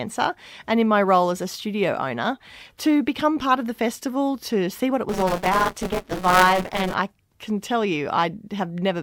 Dancer, and in my role as a studio owner, to become part of the festival, to see what it was all about, to get the vibe, and I can tell you, I have never